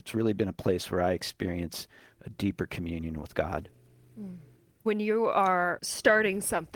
It's really been a place where I experience a deeper communion with God. Hmm. When you are starting something,